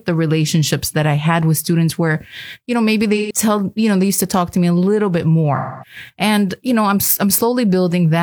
the relationships that i had with students where you know maybe they tell you know they used to talk to me a little bit more and you know i'm i'm slowly building that